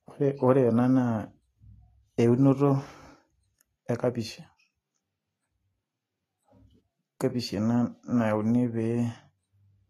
ore ena naa eunoto e kapish, kapish ena nayauni pee,